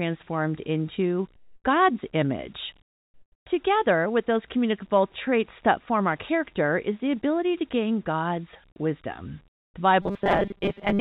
transformed into God's image. Together with those communicable traits that form our character is the ability to gain God's wisdom. The Bible says, if any